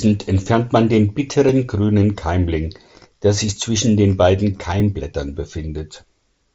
entfernt man den bitteren grünen Keimling, der sich zwischen den beiden Keimblättern befindet.